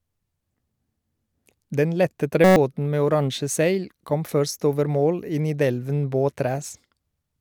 Den lette trebåten med oransje seil kom først over mål i Nidelven båtræs.